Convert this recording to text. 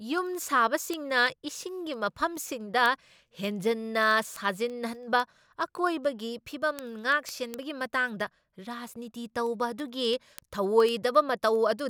ꯌꯨꯝ ꯁꯥꯕꯁꯤꯡꯅ ꯏꯁꯤꯡꯒꯤ ꯃꯐꯝꯁꯤꯡꯗ ꯍꯦꯟꯖꯟꯅ ꯁꯥꯖꯤꯟꯍꯟꯕ ꯑꯀꯣꯏꯕꯒꯤ ꯐꯤꯚꯝ ꯉꯥꯛꯁꯦꯟꯕꯒꯤ ꯃꯇꯥꯡꯗ ꯔꯥꯖꯅꯤꯇꯤ ꯇꯧꯕ ꯑꯗꯨꯒꯤ ꯊꯧꯑꯣꯏꯗꯕ ꯃꯇꯧ ꯑꯗꯨꯗ